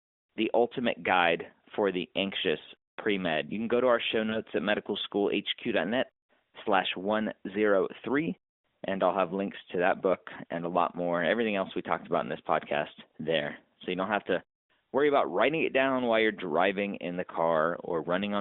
The Ultimate Guide for the Anxious Pre Med. You can go to our show notes at medicalschoolhq.net slash 103, and I'll have links to that book and a lot more, everything else we talked about in this podcast there. So you don't have to Worry about writing it down while you're driving in the car or running on